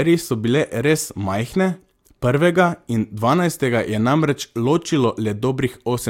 so bile res majhne, prvega in dvanajstega je namreč ločilo le dobrih osem